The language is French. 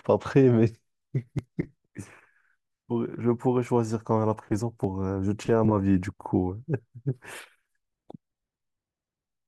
pas après, mais je pourrais je pourrais choisir quand même la prison pour. euh, Je tiens à ma vie, du coup. ouais.